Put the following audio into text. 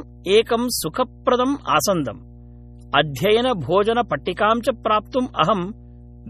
एकं सुखप्रदं आसन्दं, अध्ययनभोजनपट्टिकां च प्राप्तुम् अहम्